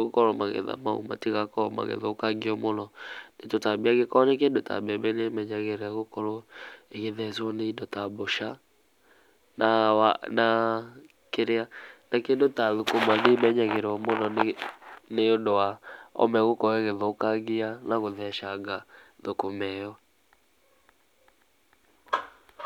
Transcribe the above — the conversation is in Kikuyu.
matigakorwo magĩthũkangio mũno nĩ tũtambi, angĩkorwo nĩ kĩndũ ta mbembe nĩimenyagĩrĩrwo gũkorwo ĩgĩthecwo nĩ indo ta mbũca, na kĩndũ ta thũkũma nĩĩmenyagĩrĩrwo nĩũndũ wa ũme gũkorwo ĩgĩthũkangia na gũthecanga thũkũma ĩyo.